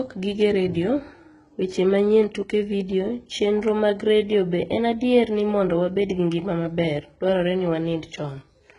gige redio weche maniyieni tuke vidio cheniro mag redio be eni adier nii monido wabed gi nigima maber, dwarore nii waniinid choni?